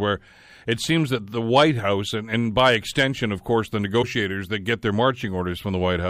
where it seems that the White House, and, and by extension, of course, the negotiators that get their marching orders from the White